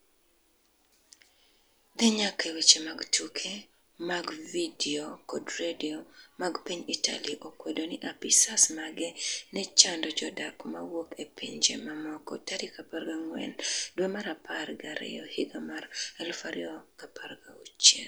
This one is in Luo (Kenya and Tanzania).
dhi nyaka e weche mag tuke mag vidio kod redio mag piny Italy okwedo ni apisas mage ne chando jodak ma wuok e pinje mamoko tarik 4 dwe mar apar gi ariyo higa mar 2016